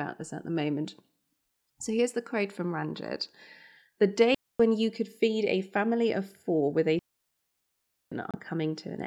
about this at the moment. So here's the quote from Ranjit. The days when you could feed a family of four with a are coming to an